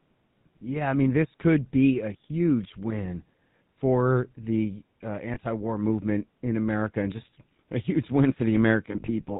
Yeah, I mean, this could be a huge win for the uh, anti war movement in America and just a huge win for the American people